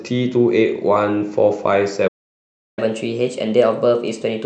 T two eight one four five seven three H and date of birth is twenty two